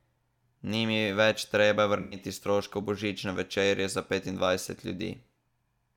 Ni mi več treba vrniti stroškov božične večerje za petindvajset ljudi.